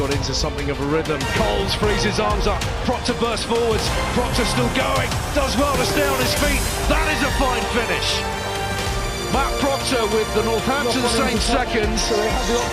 got into something of a rhythm. Coles frees his arms up. Proctor bursts forwards. Proctor still going. Does well to stay on his feet. That is a fine finish. Matt Proctor with the Northampton Saints seconds.